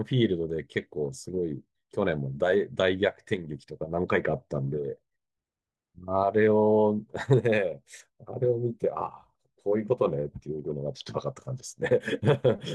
ンフィールドで結構すごい、去年も大、大逆転劇とか何回かあったんで、あれを、ね、あれを見て、ああ、こういうことねっていうのがちょっと分かった感じですね。